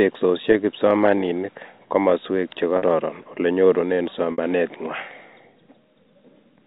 teksosiet kipsomaninik komaswek che kororon ole nyorune somanet ngwai